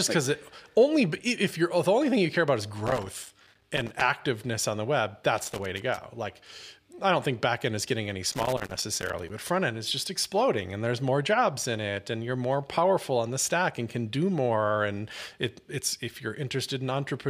just because like, only if you're if the only thing you care about is growth and activeness on the web, that's the way to go. Like I don't think back end is getting any smaller necessarily, but front end is just exploding and there's more jobs in it and you're more powerful on the stack and can do more and it, it's if you're interested in entrepreneurial